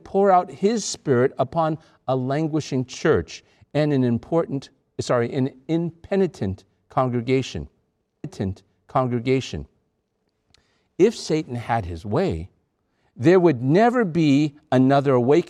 pour out his Spirit upon a languishing church and an important, sorry, an impenitent congregation if Satan had his way, there would never be another awakening,